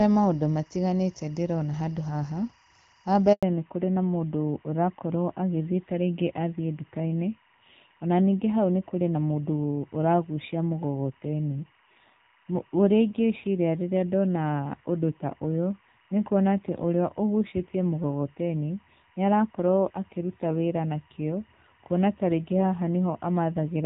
maũndũ matiganĩte ndĩrona handũ haha, wa mbere nĩ kũrĩ na mũndũ ũrakorwo agĩthiĩ tarĩngĩ athiĩ nduka-inĩ, ona ningĩ hau nĩ kũrĩ na mũndũ ũragucia mũgogoteni, mũ ũrĩa ingĩciria rĩrĩa ndona ũndũ ta ũyũ, nĩ kuona atĩ ũrĩa ũguciĩtie mũgogoteni, nĩ arakorwo akĩruta wĩra na kĩo kwona tarĩngĩ haha nĩho amathagĩra